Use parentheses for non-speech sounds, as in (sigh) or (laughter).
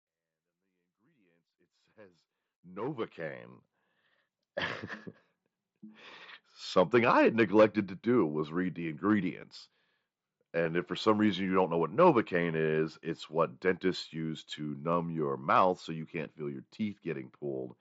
and in the ingredients it says Novocaine. (laughs) Something I had neglected to do was read the ingredients. And if for some reason you don't know what Novocaine is, it's what dentists use to numb your mouth so you can't feel your teeth getting pulled.